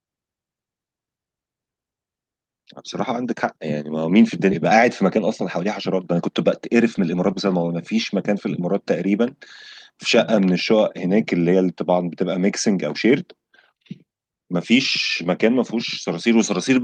بصراحه عندك حق يعني ما مين في الدنيا يبقى قاعد في مكان اصلا حواليه حشرات ده انا كنت بتقرف من الامارات بسبب الموضوع ده. ما فيش مكان في الامارات تقريبا في شقه من الشقق هناك اللي هي اللي طبعا بتبقى ميكسنج او شيرد ما فيش مكان ما فيهوش صراصير وصراصير